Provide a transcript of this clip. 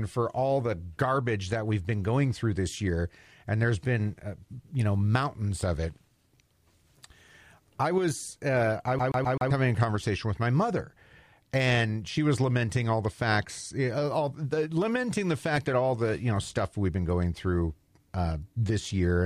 for all the garbage that we've been going through this year and there's been uh, you know mountains of it i was uh, i having a conversation with my mother and she was lamenting all the facts uh, all the, lamenting the fact that all the you know stuff we've been going through uh, this year